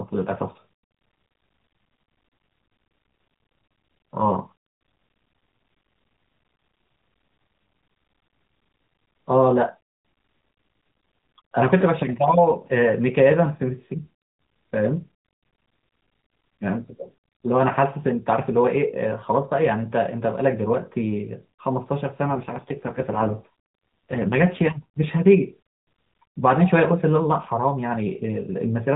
للاسف اه اه لا انا كنت بشجعه آه، نكاية في ميسي فاهم يعني لو انا حاسس ان انت عارف اللي هو ايه آه، خلاص بقى يعني انت انت بقالك دلوقتي 15 سنه مش عارف تكسب كاس العالم آه، ما جاتش يعني مش هتيجي وبعدين شويه قلت لا لا حرام يعني ال- المسيره